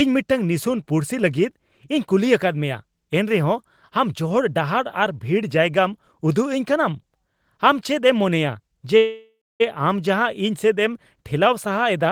ᱤᱧ ᱢᱤᱫᱴᱟᱝ ᱱᱤᱥᱩᱱ ᱯᱩᱲᱥᱤ ᱞᱟᱹᱜᱤᱫ ᱤᱧ ᱠᱩᱞᱤ ᱟᱠᱟᱫ ᱢᱮᱭᱟ, ᱮᱱᱨᱮᱦᱚᱸ ᱟᱢ ᱡᱚᱦᱚᱲ ᱰᱟᱦᱟᱨ ᱟᱨ ᱵᱷᱤᱲ ᱡᱟᱭᱜᱟᱢ ᱩᱫᱩᱜ ᱟᱹᱧ ᱠᱟᱱᱟᱢ ᱾ ᱟᱢ ᱪᱮᱫ ᱮᱢ ᱢᱚᱱᱮᱭᱟ ᱡᱮ ᱟᱢ ᱡᱟᱦᱟᱸ ᱤᱧ ᱥᱮᱫ ᱮᱢ ᱴᱷᱮᱞᱟᱣ ᱥᱟᱦᱟ ᱮᱫᱟ